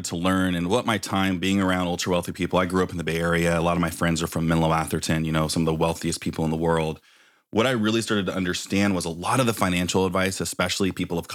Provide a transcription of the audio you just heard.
to learn and what my time being around ultra wealthy people, I grew up in the Bay Area. A lot of my friends are from Menlo Atherton, you know, some of the wealthiest people in the world. What I really started to understand was a lot of the financial advice, especially people of